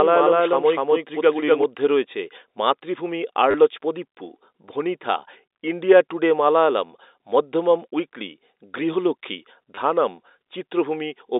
মালয়ালম সাময়িক পত্রিকাগুলির মধ্যে রয়েছে, মাতৃভূমি আর্লচপদিপ্পু, Vanitha, India Today Malayalam, Madhyamam weekly, Grihalakshmi, Dhanam, Chitrabhumi ও